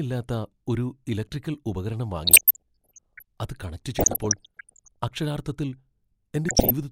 ഇല്ലാത്ത ഒരു ഇലക്ട്രിക്കൽ ഉപകരണം വാങ്ങി, അത് കണക്റ്റ് ചെയ്തപ്പോൾ അക്ഷരാർത്ഥത്തിൽ എന്റെ ജീവിതത്തിന്